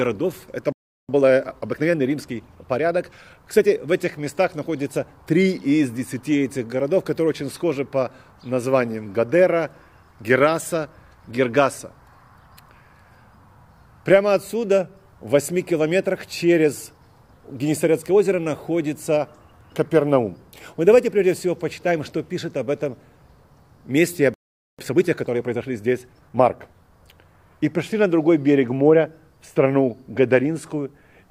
городов. Это был э, обыкновенный римский порядок. Кстати, в этих местах находятся три из десяти этих городов, которые очень схожи по названиям Гадера, Гераса, Гергаса. Прямо отсюда, в восьми километрах через Генесарецкое озеро, находится Капернаум. Мы давайте прежде всего почитаем, что пишет об этом месте и об событиях, которые произошли здесь Марк. «И пришли на другой берег моря, в страну Гадаринскую,